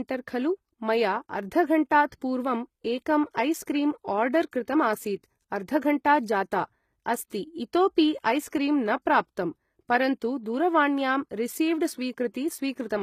centre खलु मया अर्धघण्टात् पूर्वम् एकम् ऐस् क्रीम् ओर्डर् कृतमासीत् अर्धघण्टा जाता अस्ति इतोपि ऐस् क्रीम् न प्राप्तम् परन्तु दूरवाण्यां रिसीव्ड् स्वीकृति स्वीकृतमिति